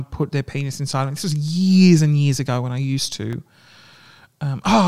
put their penis inside me. This was years and years ago when I used to. Um, oh,